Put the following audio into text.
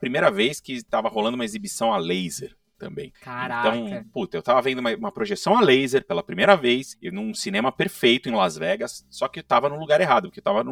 primeira vez que estava rolando uma exibição a laser também. Então, Caraca. Então, puta, eu tava vendo uma, uma, projeção a laser pela primeira vez, num cinema perfeito em Las Vegas, só que eu tava no lugar errado, porque eu tava, não